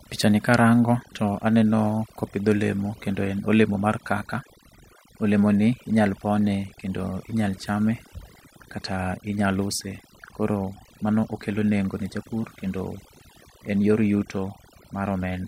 Picha ni karango to aneno ka opidh olemo. Kendo en olemo mar kaka. Olemo ni inyal pone kendo inyal chame, kata inyal use. Koro mano okelo nengo ne japur kendo en yor yuto mar omenda